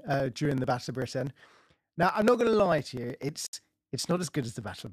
uh, during the Battle of Britain. Now I'm not going to lie to you; it's it's not as good as the Battle of